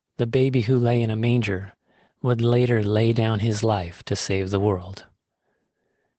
The baby who lay in a manger would later lay down his life to save the world.